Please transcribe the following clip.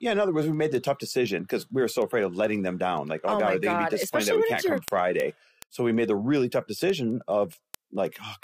yeah, in other words, we made the tough decision because we were so afraid of letting them down. Like, oh, oh god, they gonna be disappointed Especially that we can't come your... Friday? So we made the really tough decision of like, oh